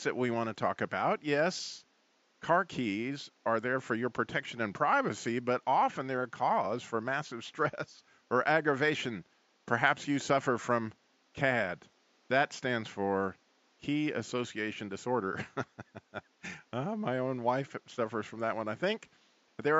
that we want to talk about. Yes. Car keys are there for your protection and privacy, but often they're a cause for massive stress or aggravation. Perhaps you suffer from CAD. That stands for key association disorder. uh, my own wife suffers from that one, I think. There